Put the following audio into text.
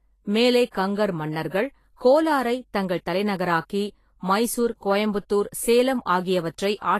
மேலை கங்கர் மன்னர்கள் கோலாரைத் தங்கள் தலைநகராக்கி மைசூர், கோயம்புத்தூர், சேலம் ஆகியவற்றை